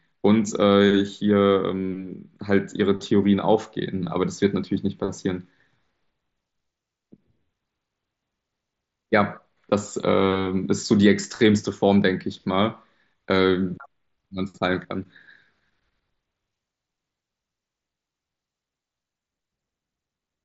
und äh, hier ähm, halt ihre Theorien aufgehen. Aber das wird natürlich nicht passieren. Ja, das äh, ist so die extremste Form, denke ich mal, äh, die man fallen kann.